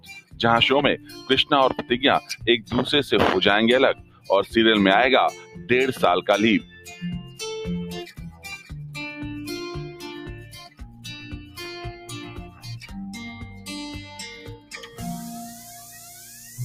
जहां शो में कृष्णा और प्रतिज्ञा एक दूसरे से हो जाएंगे अलग और सीरियल में आएगा डेढ़ साल का लीव